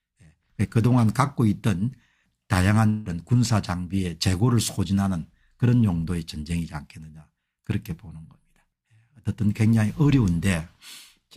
예. 그동안 갖고 있던 다양한 그런 군사 장비의 재고를 소진하는 그런 용도의 전쟁이지 않겠느냐 그렇게 보는 겁니다. 예. 어쨌든 굉장히 어려운데